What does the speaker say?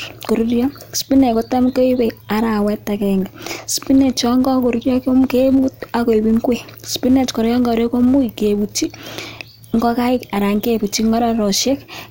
koruryo. Spinach kotam koibe arawet agenge, spinach yon ko koruryo kebute koik ngwek, spinach kora yon koruryo komuch kebutyi ngokaik koik ngwek anan kebutyi ng'ororosiek